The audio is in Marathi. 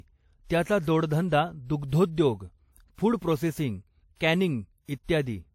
त्याचा जोडधंदा दुग्धोद्योग, फूड प्रोसेसिंग, कॅनिंग इत्यादी.